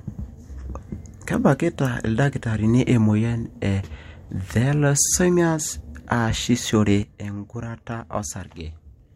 kebakita ildakitarini emoyian e thalassemias easishore engurata osarge.